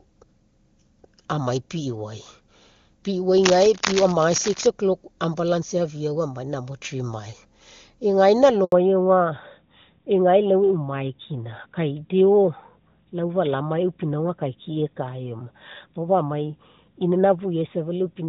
amai piuai. Piuai gae amagai six o'clock ambulance eafiau amai namo three mile, egaina alogai auga egae leu e'u mae kina kai deo lau falamae e'u pinauga akaikiai ekae eoma. Puo fou amai inaina afuai safa lau